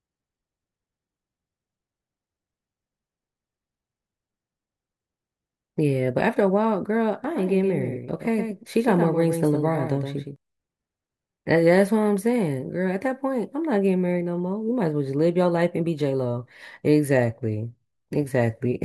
Yeah, but after a while, girl, I ain't getting married. Okay. She got more rings than LeBron, don't she? That, that's what I'm saying, girl. At that point, I'm not getting married no more. You might as well just live your life and be J-Lo. Exactly. Exactly.